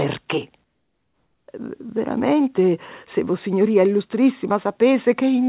perché. Eh, veramente, se Vossignoria illustrissima sapesse che